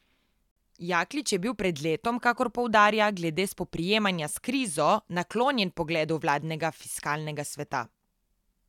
Jaklič je bil pred letom, kakor poudarja, glede spoprijemanja s krizo naklonjen pogledu vladnega fiskalnega sveta.